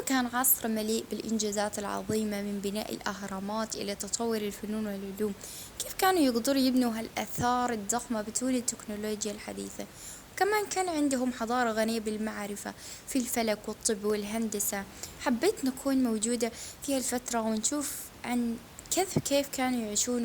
مزدهرة في